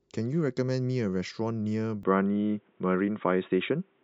can you recommend me a restaurant near Brani Marine Fire Station